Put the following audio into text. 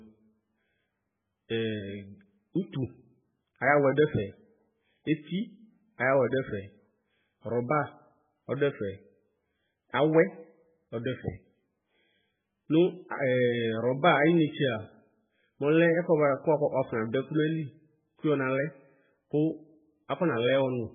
ʋtʋ ayawɛ dʋɛfɛ eti ayawɛ dʋɛfɛ rɔba ɔdʋɛfɛ awɛ ɔdʋɛfɛ nʋ rɔba ayi netsea mɔlɛ ɛkʋ ɛkʋa bʋakʋ wafɔnadʋ ɛkʋ nayili kʋyɔ nalɛ kʋ akɔnalɛ ʋnʋ